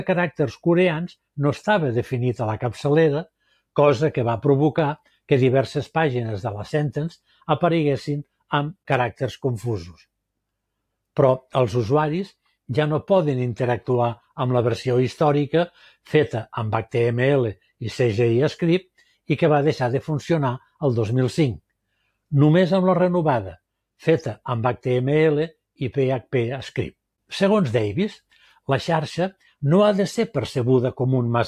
caràcters coreans no estava definit a la capçalera cosa que va provocar que diverses pàgines de la Sentence apareguessin amb caràcters confusos. Però els usuaris ja no poden interactuar amb la versió històrica feta amb HTML i CGI Script i que va deixar de funcionar el 2005, només amb la renovada, feta amb HTML i PHP Script. Segons Davis, la xarxa no ha de ser percebuda com un mass